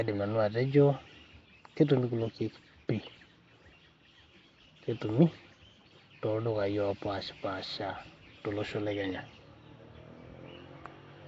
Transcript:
kaidim nanu atejo ketumi kulo kiek pii ketumi toldukai opashipasha tolosho le kenya.